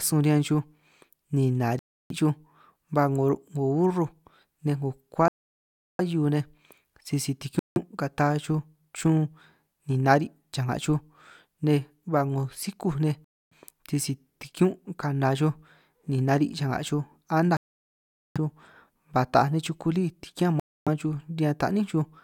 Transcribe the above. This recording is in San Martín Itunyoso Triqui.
rasun riñan xuj ni nari' xuj ba 'ngo urruj nej 'ngo kuahiu nej sisi tikiún kata chuj chun, ni nari' cha'nga' xuj nej ba 'ngo sikúj nej tisi tikiún ka'na' xuj ni nari' changaj xuj anaj xuj, ba taaj nej chuku lí tikián ma'an xuj riñan ta'nín xuj